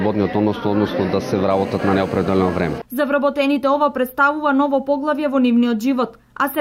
работниот однос, односно да се вработат на неопределено време. За вработените ова представува ново поглавје во нивниот живот, а